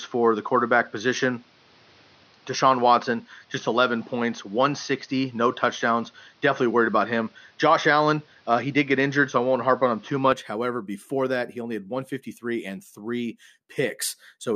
for the quarterback position. Deshaun Watson, just 11 points, 160, no touchdowns. Definitely worried about him. Josh Allen, uh, he did get injured, so I won't harp on him too much. However, before that, he only had 153 and three picks. So